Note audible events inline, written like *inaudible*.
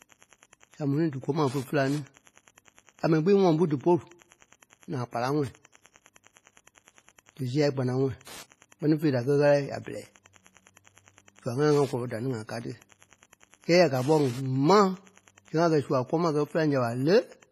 Samu ni dí kɔ́ɔ ma fé féla ní. A mɛnɛɛ kpîŋ í ŋɔŋ pú dí pôlu, naa kpanaŋɔɔi dí sîai kpanaŋɔɔi, kpɛ́ni fêi, da kɛ̀ ɣálai a bɛlɛ. Zua ŋai ŋá gɔ́lɔŋ da ni ŋa ká tí. Kɛ́ɛ ya gàa kpɔ́ *hesitation* maŋ zɛŋ a gɛ̀ sua kɔ́ɔ ma kɛ́ félai ǹya ɓa lé?